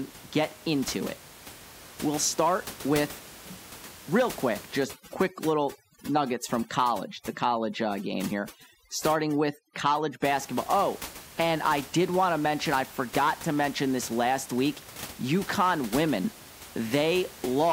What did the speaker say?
can get into it. We'll start with real quick, just quick little nuggets from college, the college uh, game here, starting with college basketball. Oh, and I did want to mention, I forgot to mention this last week. UConn women, they